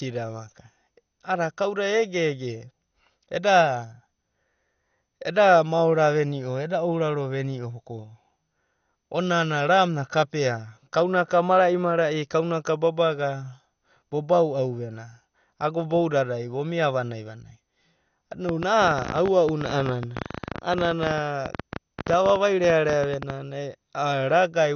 a'ada kauda egege eda, eda maora veni'u, eda ouraro veni'u ko onina a'ana ramuna kapea be kauna ka mara'i mara'i, kauna ka babaga a'ana vo bau'au vena ago bouda vomia vanai vanai. Ounanai a'a aua'una a'anana, a'anana da vavairearea vena ne a'a ragae